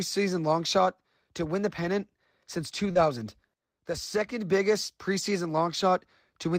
preseason long shot to win the pennant since 2000. The second biggest preseason long shot to win